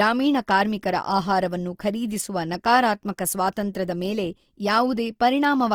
ಗ್ರಾಮೀಣ ಕಾರ್ಮಿಕರ ಆಹಾರವನ್ನು ಖರೀದಿಸುವ ನಕಾರಾತ್ಮಕ ಸ್ವಾತಂತ್ರ್ಯದ ಮೇಲೆ ಯಾವುದೇ ಪರಿಣಾಮವಾಗಲಿಲ್ಲ.